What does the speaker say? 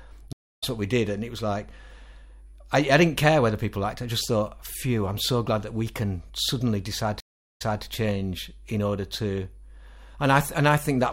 and that's what we did, and it was like. I, I didn't care whether people liked it. I just thought, phew, I'm so glad that we can suddenly decide to change in order to, and I th- and I think that